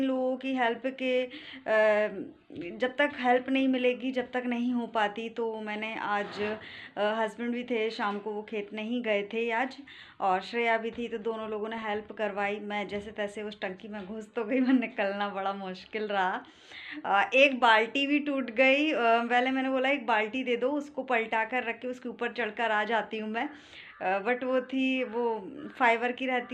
लोगों की हेल्प के जब तक हेल्प नहीं मिलेगी जब तक नहीं हो पाती तो मैंने आज हस्बैंड भी थे शाम को वो खेत नहीं गए थे आज और श्रेया भी थी तो दोनों लोगों ने हेल्प करवाई मैं जैसे तैसे उस टंकी में घुस तो गई मैं निकलना बड़ा मुश्किल रहा एक बाल्टी भी टूट गई पहले मैंने बोला एक बाल्टी दे दो उसको पलटा कर रख के उसके ऊपर चढ़कर आ जाती हूँ मैं बट वो थी वो फाइबर की रहती